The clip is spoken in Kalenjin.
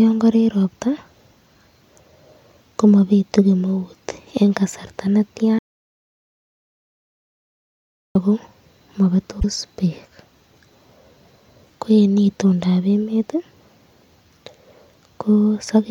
yon karee ropta , komabitu kemeut eng kasarta netian ako mabetos bek, ko eng itondab emet ko sakek